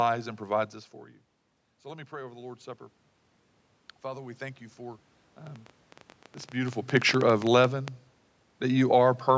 and provides this for you. So let me pray over the Lord's Supper. Father, we thank you for. Um, this beautiful picture of leaven that you are